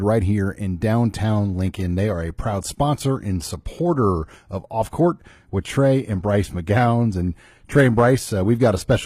right here in downtown Lincoln. They are a proud sponsor and supporter of Off Court with Trey and Bryce McGowens. And Trey and Bryce, uh, we've got a special